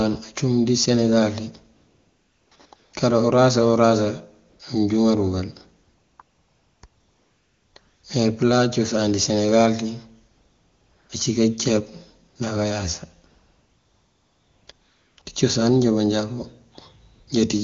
acum dí senegal ţí kar urasa o urasa amënjúŋar wël. Epëla cosan dí senegal ţí ací kanceep ná kayása. Ţí cosan njí manjakú undëţíj